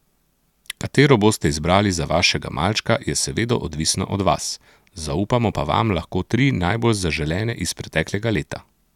Katero boste izbrali za vašega malčka, je seveda odvisno od vas, zaupamo pa vam lahko tri najbolj zaželene iz preteklega leta.